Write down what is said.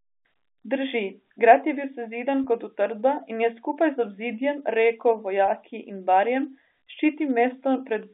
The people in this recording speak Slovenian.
Drži, grad je bil sezidan kot utrdba in je skupaj z obzidjem, reko, vojaki in barjem ščitil mesto pred